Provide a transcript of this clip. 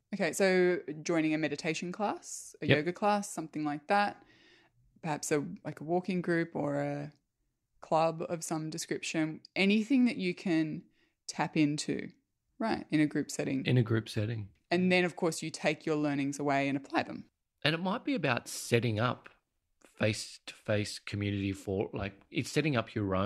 Okay, so joining a meditation class, a yep. yoga class, something like that, perhaps a like a walking group or a club of some description, anything that you can tap into Right, in a group setting. In a group setting. And then, of course, you take your learnings away and apply them. And it might be about setting up face to face community for like it's setting up your